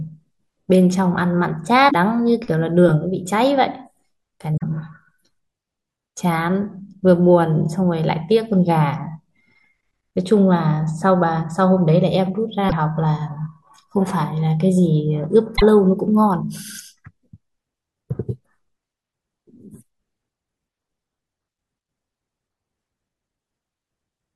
bên trong ăn mặn chát đắng như kiểu là đường nó bị cháy vậy cả chán vừa buồn xong rồi lại tiếc con gà nói chung là sau bà sau hôm đấy là em rút học là không phải là cái gì ướp lâu nó cũng ngon